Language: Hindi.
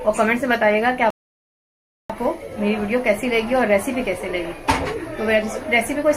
और कमेंट से बताइएगा कि आपको मेरी वीडियो कैसी लगी और रेसिपी कैसी लगी तो रेसिपी को